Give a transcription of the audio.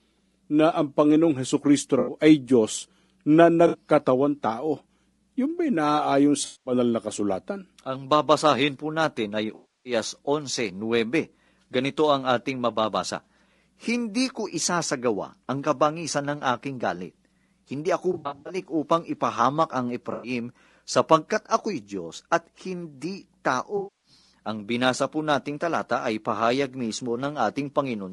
na ang Panginoong Heso Kristo ay Diyos na nagkatawan tao. Yung ba'y naaayon sa banal na kasulatan? Ang babasahin po natin ay Oseas 11.9. Ganito ang ating mababasa. Hindi ko isasagawa ang kabangisan ng aking galit. Hindi ako babalik upang ipahamak ang Ephraim sapagkat ako'y Diyos at hindi tao ang binasa po nating talata ay pahayag mismo ng ating Panginoon